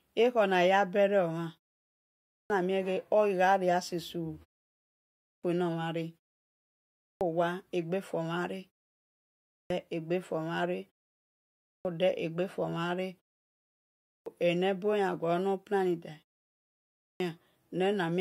ekhor na ye buri o mhan mi-like agharuwowu egbefuommare egbe fuo mhanre de egbe fuo mhan re oemhebola guala nor plani dai nor na mie